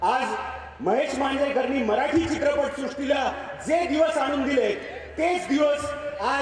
आज महेश मांजरेकरनी मराठी सृष्टीला जे दिवस आणून दिले तेच दिवस